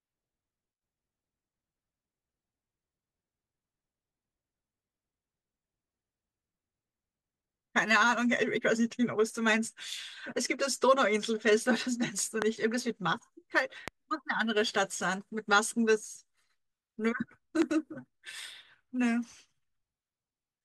Keine Ahnung, ja, ich weiß nicht genau, was du meinst. Es gibt das Donauinselfest, aber das meinst du nicht. Irgendwas mit Masken halt. Muss eine andere Stadt sein. Mit Masken, das. Nö. Nö.